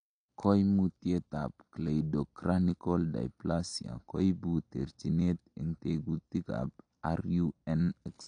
Koimutietab Cleidocranial dysplasia koibu terchinet en tekutikab RUNX2